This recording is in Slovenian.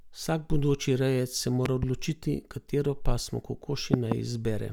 Vsak bodoči rejec se mora odločiti, katero pasmo kokoši naj izbere.